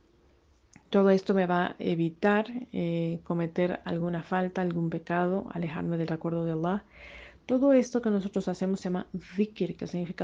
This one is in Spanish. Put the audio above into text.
todo esto me va a evitar eh, cometer alguna falta, algún pecado, alejarme del recuerdo de Allah. Todo esto que nosotros hacemos se llama zikr, que significa